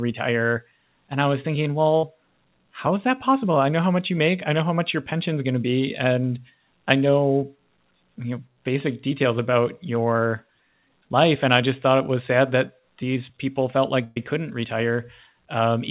retire. And I was thinking, well, how is that possible? I know how much you make, I know how much your pension's going to be, and I know you know basic details about your life. And I just thought it was sad that these people felt like they couldn't retire, um,